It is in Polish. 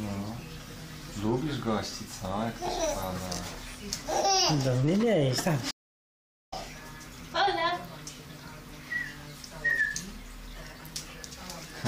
No. Lubisz gości, co? Jak to się pada. Dawniej nie, tak.